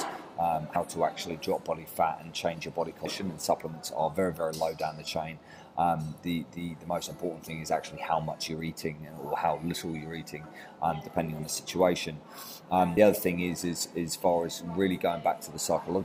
um, how to actually drop body fat and change your body composition. And supplements are very, very low down the chain. Um, the, the, the, most important thing is actually how much you're eating or how little you're eating, um, depending on the situation. Um, the other thing is, is, as far as really going back to the psychological